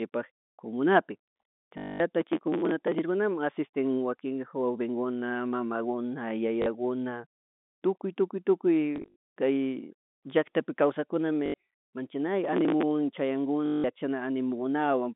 cumunapi, chashallatik chay comuna tallerkunamun asistentin wakin jovenkuna mamakuna yayaykuna, tukuy tukuy tukuy kay llaktapi kawsakunami manachay animuman chayankuna, yachana animukunawan